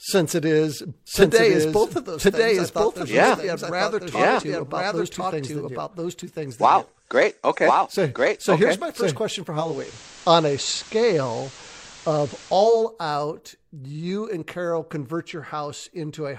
since it is today is both of those things. I thought there's yeah. nobody I'd rather talk to about those two things than you. Wow, great. Okay. So so here's my first question for Halloween. On a scale of all out, you and Carol convert your house into a